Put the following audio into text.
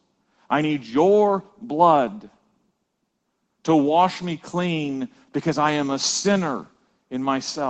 I need your blood to wash me clean because I am a sinner in myself?